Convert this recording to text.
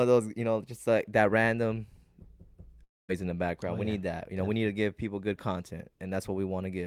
of those. You know, just like that random noise in the background. Oh, we yeah. need that. You know, yeah. we need to give people good content, and that's what we want to give.